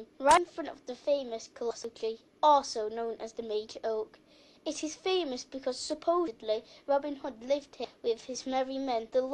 right in front of the famous colossal tree, also known as the Major Oak. It is famous because supposedly Robin Hood lived here with his merry men, the